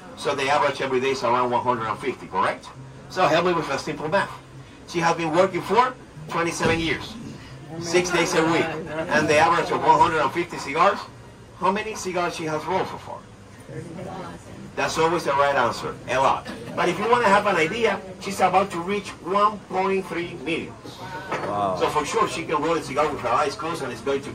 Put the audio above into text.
So the average every day is around 150, correct? So help me with a simple math. She has been working for 27 years, six days a week, and the average of 150 cigars, how many cigars she has rolled so far? That's always the right answer, a lot. But if you want to have an idea, she's about to reach 1.3 million. Wow. So for sure, she can roll a cigar with her eyes closed and it's going to